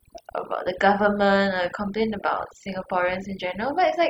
about the government uh complain about Singaporean in general it's like